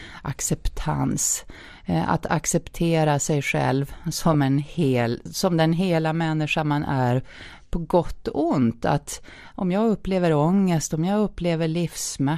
acceptans. Eh, att acceptera sig själv som, en hel, som den hela människa man är på gott och ont. Att om jag upplever ångest, om jag upplever livssmärta,